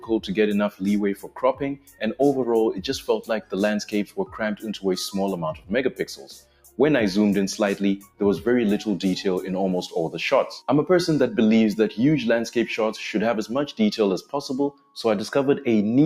to get enough leeway for cropping and overall, it just felt like the landscapes were crammed into a small amount of megapixels. When I zoomed in slightly, there was very little detail in almost all the shots. I'm a person that believes that huge landscape shots should have as much detail as possible, so I discovered a neat